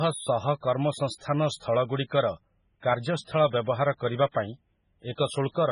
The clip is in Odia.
ସହକର୍ମସଂସ୍ଥାନ ସ୍ଥଳଗୁଡ଼ିକର କାର୍ଯ୍ୟସ୍ଥଳ ବ୍ୟବହାର କରିବା ପାଇଁ ଏକ ଶୁଳ୍କ